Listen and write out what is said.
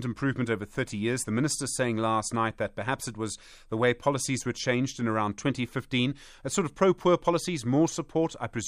improvement over 30 years. The minister saying last night that perhaps it was the way policies were changed in around 2015. A sort of pro poor policies, more support. I presume